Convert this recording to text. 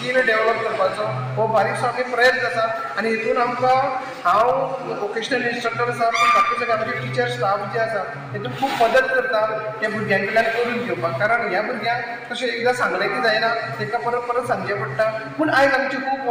skill develop करपाचो हो बारीकसो आमी प्रयत्न आसा आनी हितून आमकां हांव वोकेशनल इन्स्ट्रक्टर आसा पूण बाकीचे जे टिचर स्टाफ जे आसा तेतून खूब मदत करता त्या भुरग्यां कडल्यान करून घेवपाक कारण ह्या भुरग्यांक तशें एकदां सांगलें की जायना तेका परत परत सांगचें पडटा पूण आयज आमची खूब